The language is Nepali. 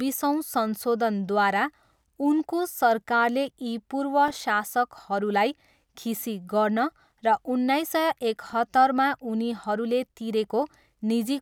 छब्बिसौँ संशोधनद्वारा उनको सरकारले यी पूर्व शासकहरूलाई खिसी गर्न र उन्नाइस सय एकहत्तरमा उनीहरूले तिरेको निजीकरण